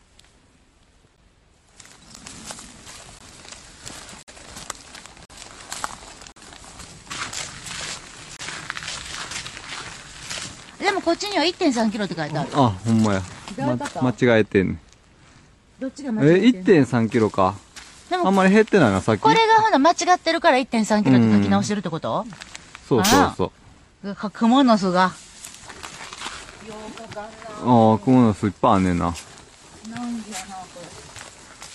でもこっちには1.3キロって書いてあるあほんまや、間違えてんねどっちが間違えてんえ1.3キロかでもあんまり減ってないなさっきこれがほな間違ってるから1.3キロって書き直してるってことそうそうそう蜘蛛の巣がああ蜘蛛の巣いっぱいあんねんな